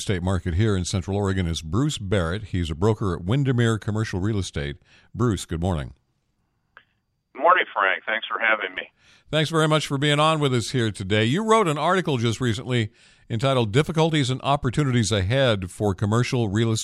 estate market here in Central Oregon is Bruce Barrett. He's a broker at Windermere Commercial Real Estate. Bruce, good morning. Good Morning, Frank. Thanks for having me. Thanks very much for being on with us here today. You wrote an article just recently entitled Difficulties and Opportunities Ahead for Commercial Real